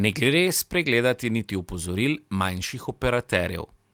Ne gre spregledati niti opozoril manjših operaterjev.